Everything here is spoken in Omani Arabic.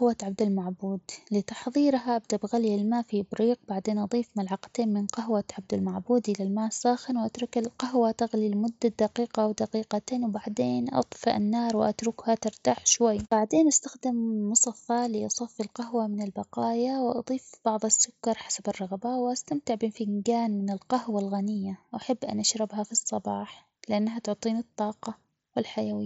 عبد المعبود، لتحضيرها أبدأ بغلي الماء في إبريق بعدين أضيف معلقتين من قهوة عبد المعبود إلى الماء الساخن وأترك القهوة تغلي لمدة دقيقة أو دقيقتين وبعدين أطفأ النار وأتركها ترتاح شوي بعدين أستخدم مصفى ليصفي القهوة من البقايا وأضيف بعض السكر حسب الرغبة وأستمتع بفنجان من القهوة الغنية، وأحب أن أشربها في الصباح لأنها تعطيني الطاقة والحيوية.